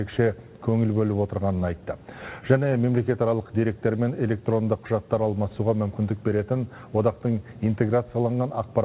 ерекше көңіл бөліп отырғанын айтты және мемлекетаралық деректер мен электронды құжаттар алмасуға мүмкіндік беретін одақтың интеграцияланған